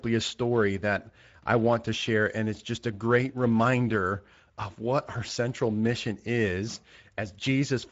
simply a story that I want to share. And it's just a great reminder of what our central mission is as Jesus